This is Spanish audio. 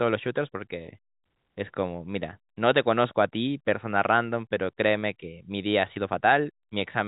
todos los shooters porque es como, mira, no te conozco a ti, persona random, pero créeme que mi día ha sido fatal, mi examen